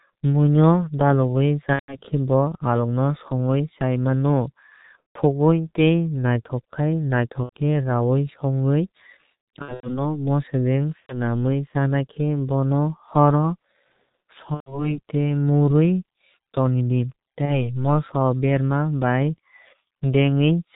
Mui no dalugwi chanakhe bo alu no songwui chai mano. Khugui tei naithok khe naithok khe rawui songwui alu no mosodeng swnamwui chanakhe bono horro sogwui tei murui tonidi. Tei moso berma bai dengwui